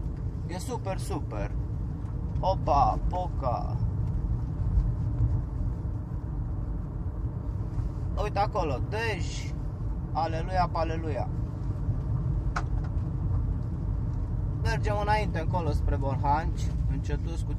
E super, super. Opa, poca. Uite acolo, deci, aleluia, aleluia. mergem înainte încolo spre Borhanci, încetus cu